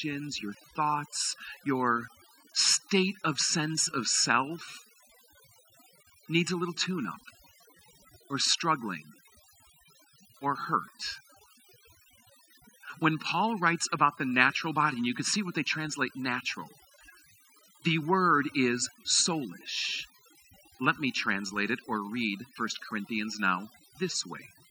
your thoughts, your state of sense of self, needs a little tune up or struggling or hurt when Paul writes about the natural body, and you can see what they translate natural, the word is soulish. Let me translate it or read 1 Corinthians now this way